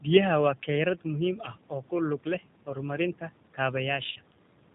Biyaha waa kheyraad muhiim ah oo ku lug leh horumarinta kaabayaasha.